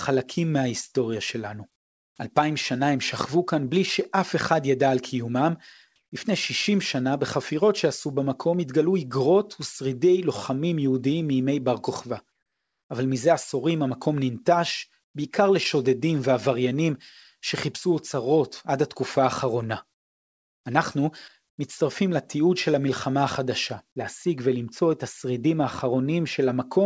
חלקים מההיסטוריה שלנו. אלפיים שנה הם שכבו כאן בלי שאף אחד ידע על קיומם, לפני שישים שנה בחפירות שעשו במקום התגלו איגרות ושרידי לוחמים יהודיים מימי בר כוכבא. אבל מזה עשורים המקום ננטש, בעיקר לשודדים ועבריינים שחיפשו אוצרות עד התקופה האחרונה. אנחנו מצטרפים לתיעוד של המלחמה החדשה, להשיג ולמצוא את השרידים האחרונים של המקום